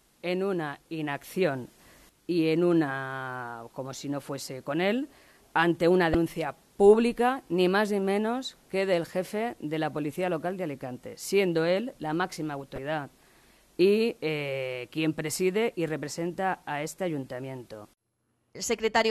en una inacción y en una, como si no fuese con él, ante una denuncia pública, ni más ni menos que del jefe de la Policía Local de Alicante, siendo él la máxima autoridad y eh, quien preside y representa a este ayuntamiento. El secretario